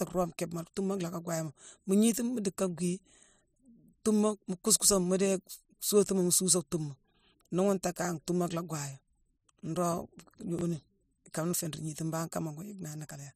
kéépma, thuumma lhaacka gwayé moo. Nii gniiti, mu dick ka gwii thuumma mu kuuskusa, mu déye suusatima mu suusé thuumma. Nii ghune ntéé kangh thuumma lhaa gwayé. nroog yooni, ikana iféé nruu ngniitima. Mbangh kama ngoo yick nani kaalé yack.